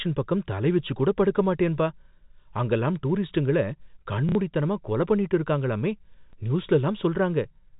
பக்கம் தலை வச்சு கூட படுக்க மாட்டேன்பா, அங்கலாம் டூரிஸ்டுங்கள கண்மூடித்தனமா கொலை பண்ணிடுறாங்களாமே, நியூஸ்லலாம் சொல்றாங்க.